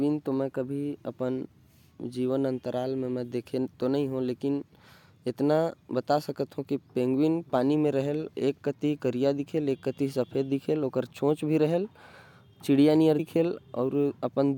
कभी पेंगुइन देखे तो नही हो लेकिन अगर मोर से पूछिया तो। ओके पक्षी कहथे जेहर ठंडा जगह म रहथे। ओ हर दु पैर म चलथे एक तरफ से करिया दिखथे। अउ एक तरफ से सफेद दिखथे। ओकर पूरा चाल